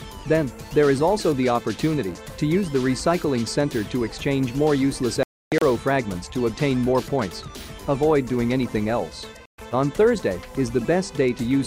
Then, there is also the opportunity to use the recycling center to exchange more useless epic hero fragments to obtain more points. Avoid doing anything else. On Thursday is the best day to use